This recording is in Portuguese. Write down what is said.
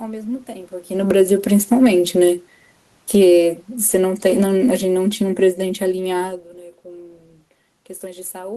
ao mesmo tempo, aqui no Brasil principalmente, né? Que você não tem, não- a gente não tinha um presidente alinhado, né, com questões de